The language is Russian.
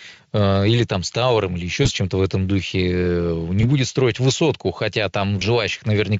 э, или там с Тауэром, или еще чем-то в этом духе, не будет строить высотку, хотя там желающих наверняка